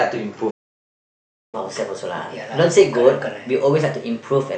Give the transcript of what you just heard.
like to improve ourselves also lah don't say good we always like to improve and